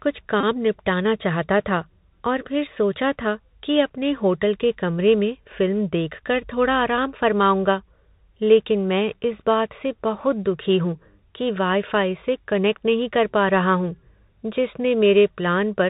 कुछ काम निपटाना चाहता था और फिर सोचा था कि अपने होटल के कमरे में फ़िल्म देखकर थोड़ा आराम फरमाउंगा। लेकिन मैं इस बात से बहुत दुखी हूँ कि वाईफाई से कनेक्ट नहीं कर पा रहा हूँ जिसने मेरे प्लान पर